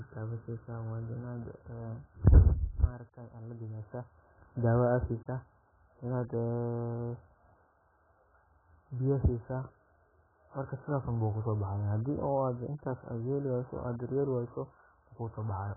maxaa waye in aa dawa sisa biya sisa marka hada sas yeli wayso maso baxayo sas waye mark.